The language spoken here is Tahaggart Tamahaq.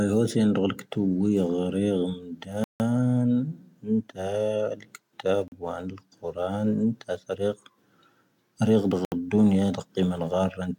ⴽ ⵙⴻⴰⵎ ⵏⴷⴳⴻ ⵍⴽ'ⵜⴰⵡⵓ, ⵊⵢⵀⴰ ⴽ'ⴰⵔⵉⴽ ⵎⵏⴷⴰⵏ ⵎⵏⵉⵜⴰⵀ ⵍⴽ'ⵜⴰⴱⵓ ⵏⴷⵀⴻ ⵍⴽ'ⵓⵔⴰⵏ, ⵏⴰ ⵏⵜⴰⵀ ⵙⴰⵔⵉⴽ. ⴰⵔⵉⴽ ⴷⵀ'ⴳⴷⵓⵏ ⵢⴰ ⴷⴳ'ⴻ ⵎⴰⵏⴳⵀⴰⵔ ⴰⵏ